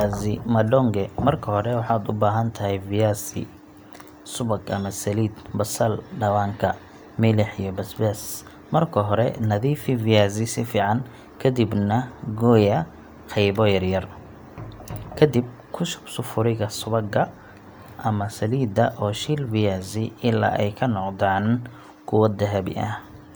viazi madonge, marka hore waxaad u baahan tahay viazi , subag ama saliid, basal, dhanwaanka , milix, iyo basbaas. Marka hore, nadiifi viazi si fiican, ka dibna gooya qaybo yaryar. Kadib, ku shub sufuriga subagga ama saliidda oo shiil viazi ilaa ay ka noqdaan kuwo dahabi ah.